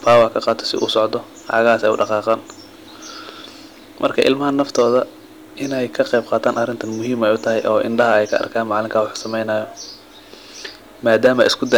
kaqato oo gacahas ey udaqaqan marka ilmaha nafta in ey kaqeyb qatan arintan muhiim waye oo indaha ey kaarka macalinka wuxu sameynayo oo iskudayan